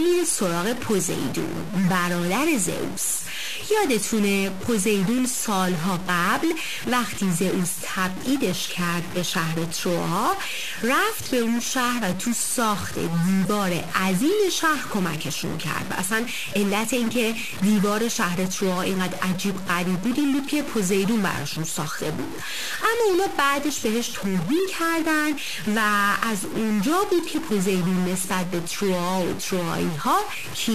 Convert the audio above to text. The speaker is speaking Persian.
میره سراغ پوزیدون برادر زئوس یادتونه پوزیدون سالها قبل وقتی زئوس تبعیدش کرد به شهر تروآ رفت به اون شهر و تو ساخت دیوار عظیم شهر کمکشون کرد و اصلا علت اینکه دیوار شهر تروآ اینقدر عجیب غریب بود این بود که پوزیدون براشون ساخته بود اما اونا بعدش بهش توهین کردن و از اونجا بود که پوزیدون نسبت به تروا و تروایی ها کینه